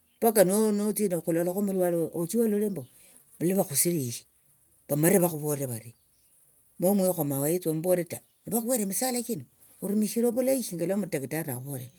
Paka no notsire okhulola omulwale oyo otsie olole mbu luvakhusirishe vamalire vakhuvolera varie momuhekho mawaitha omumbolere ta vakhuhere emisala chino rumishira ovulayi shinga lo omutaktari avolere